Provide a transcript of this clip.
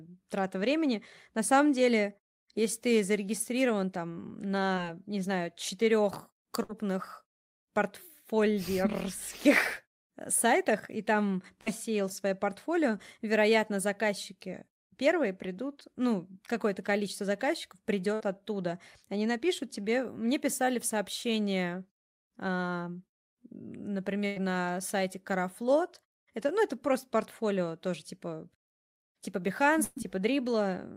трата времени. На самом деле, если ты зарегистрирован там на, не знаю, четырех крупных портфолиерских сайтах и там посеял свое портфолио, вероятно, заказчики первые придут, ну, какое-то количество заказчиков придет оттуда. Они напишут тебе, мне писали в сообщение, э, например, на сайте Карафлот, это, ну, это просто портфолио тоже, типа, типа Behance, mm-hmm. типа Дрибла,